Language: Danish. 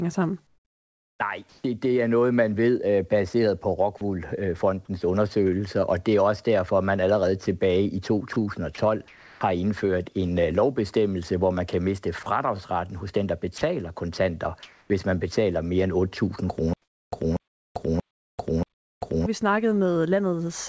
hænger sammen? Nej, det, det er noget, man ved øh, baseret på Rockwool-fondens undersøgelser, og det er også derfor, man allerede tilbage i 2012 har indført en øh, lovbestemmelse, hvor man kan miste fradragsretten hos den, der betaler kontanter, hvis man betaler mere end 8.000 kroner vi snakket med landets